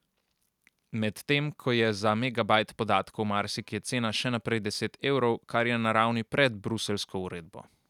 Medtem ko je za megabajt podatkov marsikje cena še naprej deset evrov, kar je na ravni pred bruseljsko uredbo.